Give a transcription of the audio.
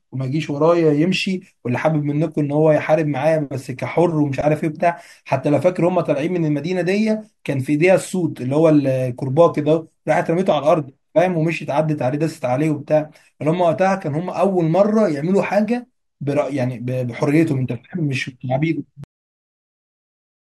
وما يجيش ورايا يمشي واللي حابب منكم ان هو يحارب معايا بس كحر ومش عارف ايه بتاع حتى لو فاكر هم طالعين من المدينه دي كان في ايديها السوط اللي هو الكرباج كده راحت رميته على الارض فاهم ومشيت عدت عليه دست عليه وبتاع اللي هم وقتها كان هم اول مره يعملوا حاجه برأي يعني ب- بحريتهم انت فاهم مش عبيد